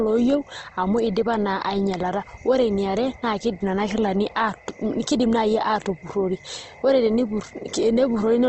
looyieu amu idipa naa ainyialata ore eniare naa kiidim naai aatupurrori ore tenepurori